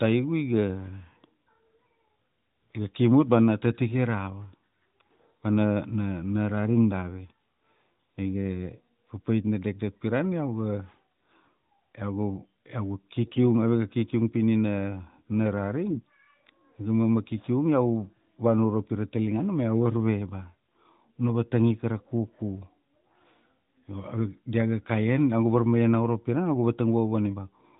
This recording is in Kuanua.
taigu iaga, iga kimut ba na tatike rava? Ba na, na raring dave? Iga papait na dekdek pirana, iauga ga, iau ga kiki ung, avega kiki ung pi ni na, na raring, iga mama kiki ung iau vana uro pira talingana ma iau varve ba, una vatang ika ra kuku. Io, diaga kaian, iau ga varmaianau uro pirana iau ga vatang vovonia ba,